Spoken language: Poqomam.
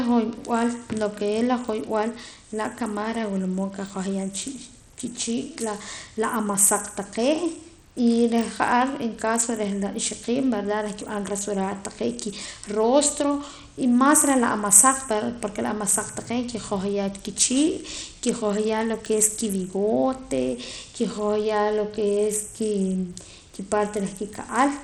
johyb'al lo que es la johyb'al laa' kamaj reh wula mood qajohyaam chi chi la amasaq taqee' y reh ja'ar en caso keh la ixoqiib' verda reh nq'ib'an rasurar kirostro y más reh la amasaq pue porque la amasaq taqee' kijohya kichii' kijoyha lo que es kibigote kiyohya lo que es parte reh kika'al